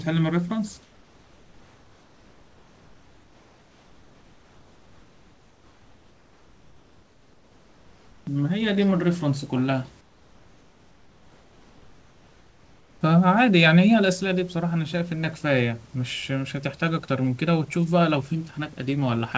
بتحل من الريفرنس؟ ما هي دي من الريفرنس كلها فعادي يعني هي الأسئلة دي بصراحة أنا شايف إنها كفاية مش مش هتحتاج أكتر من كده وتشوف بقى لو في امتحانات قديمة ولا